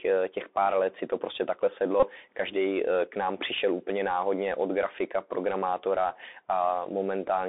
těch pár let si to prostě takhle sedlo. Každý k nám přišel úplně náhodně od grafika, programátora a momentálně